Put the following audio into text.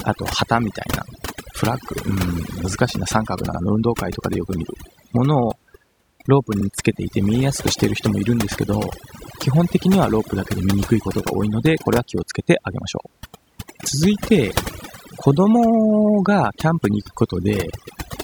あと旗みたいなフラッグうん難しいな三角なの運動会とかでよく見るものをロープにつけていて見えやすくしている人もいるんですけど基本的にはロープだけで見にくいことが多いのでこれは気をつけてあげましょう。続いて子供がキャンプに行くことで